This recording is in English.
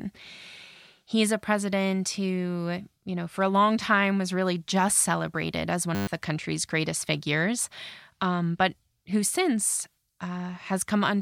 He's a president who, you know, for a long time was really just celebrated as one the country's greatest figures, um, but who since uh, has come